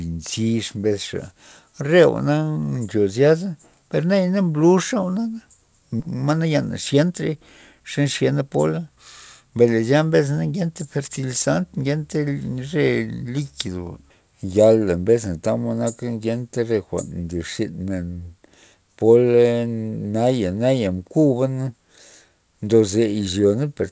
gon chix mbesxa re jwa'na ncho zyasa per naya mblux re jwa'na ma nayana ya na xientey ze xyena pola mbay le zya ngenta fertilizant ngenta re likido ba yala mbesna tamod naka ngenta re jwa'n nlir zynmen, men pola naya- naya mkuba ndoze izyo per